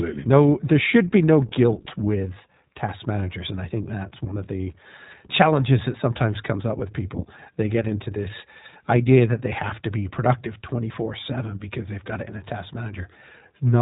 No, there should be no guilt with task managers. And I think that's one of the challenges that sometimes comes up with people. They get into this idea that they have to be productive 24/7 because they've got it in a task manager. Not